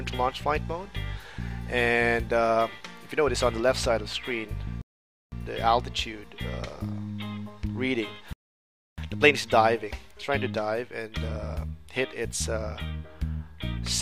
to launch flight mode. And uh, if you notice on the left side of the screen, the altitude reading, the plane is diving. It's trying to dive and hit its uh, set